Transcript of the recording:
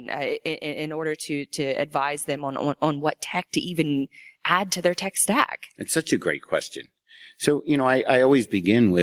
uh, in, in, order to, to advise them on, on, on what tech to even add to their tech stack? It's such a great question. So, you know, I, I always begin with,